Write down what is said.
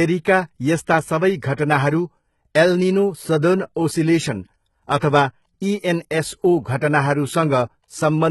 खडेरीका यस्ता सबै घटनाहरू एल निनो सदर्न ओसिलेसन अथवा इएनएसओ घटनाहरूसँग